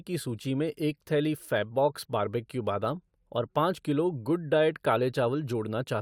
की सूची में एक थैली फ़ैबबॉक्स बारबेक्यू बादाम और पाँच किलो गुडडाइऐट काले चावल जोड़ना चाहता